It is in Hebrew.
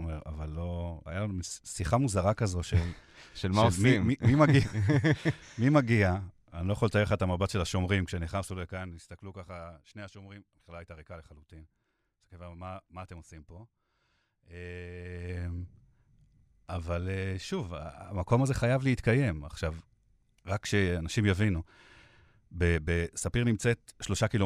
אומר, אבל לא... היה לנו שיחה מוזרה כזו של... של מה עושים? מי, מי, מי מגיע? מי מגיע? אני לא יכול לתאר לך את המבט של השומרים, כשנכנסנו לכאן, הסתכלו ככה, שני השומרים, המכללה הייתה ריקה לחלוטין. מסתכלים עליו, מה, מה אתם עושים פה? אמ, אבל אה, שוב, המקום הזה חייב להתקיים. עכשיו, רק שאנשים יבינו, בספיר נמצאת שלושה